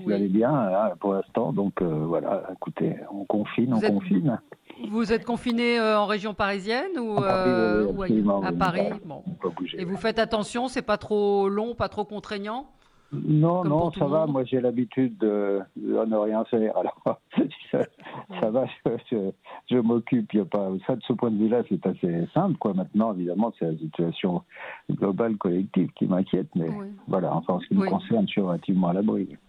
vous allez bien hein, pour l'instant. Donc euh, voilà, écoutez, on confine, on confine. Vous êtes confiné euh, en région parisienne ou, à Paris, ailleurs, à Paris bon. Et vous faites attention, c'est pas trop long, pas trop contraignant non, non, ça va. Moi, j'ai l'habitude de, ne rien faire. Alors, ça va, je, m'occupe. Pas... Ça, de ce point de vue-là, c'est assez simple. Quoi. Maintenant, évidemment, c'est la situation globale, collective qui m'inquiète, mais voilà, enfin, en ce qui me concerne, je suis relativement à l'abri.